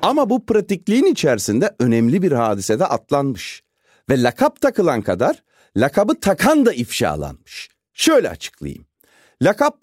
Ama bu pratikliğin içerisinde önemli bir hadise de atlanmış. Ve lakap takılan kadar lakabı takan da ifşalanmış. Şöyle açıklayayım. Lakaplarla